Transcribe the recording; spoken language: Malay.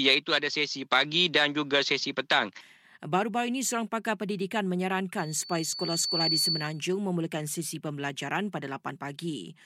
iaitu ada sesi pagi dan juga sesi petang. Baru-baru ini, seorang pakar pendidikan menyarankan supaya sekolah-sekolah di Semenanjung memulakan sesi pembelajaran pada 8 pagi.